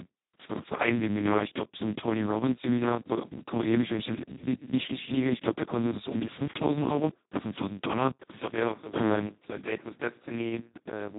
für, für ein Seminar, ich glaube, so ein Tony Robbins Seminar, korrigiere mich, wenn ich da nicht richtig liege, ich glaube, da kostet das so um die 5000 Euro oder 5000 Dollar. Ich glaube, mehr noch sogar ähm, sein, sein Date with Destiny, äh, wo